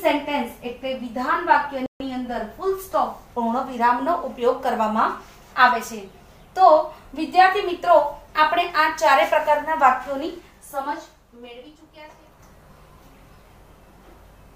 sentence એટલે વિધાન વાક્યની અંદર ફૂલ સ્ટોપ પૂર્ણ વિરામનો ઉપયોગ કરવામાં આવે છે તો વિદ્યાર્થી મિત્રો આપણે આ ચારે પ્રકારના વાક્યોની સમજ મેળવી ચૂક્યા છે